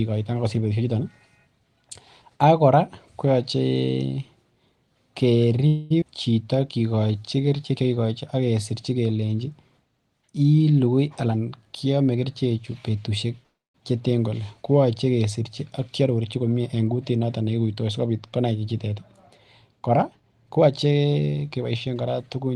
kokoita kosir betusiek chuton ih akora koyache kerib chito kikochi kerichek che chekikikochi akesirchi kelenchi , ilukui anan kiame kerichechu betusiek cheten kole. Kiache kesichi ak koarorchi komie en kutit noton nekutos sikobit konai chichitet kora koyoche keboisien tugun